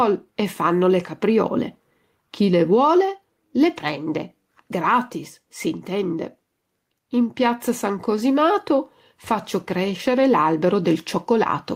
roll e fanno le capriole. Chi le vuole le prende, gratis, si intende. In piazza San Cosimato faccio crescere l'albero del cioccolato.